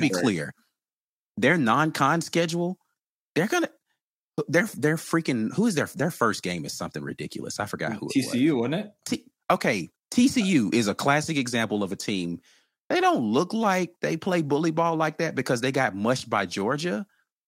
yeah, be right. clear. Their non con schedule they're gonna they're they're freaking who is their their first game is something ridiculous. I forgot who TCU, it was. wasn't it? T, okay, TCU is a classic example of a team. They don't look like they play bully ball like that because they got mushed by Georgia,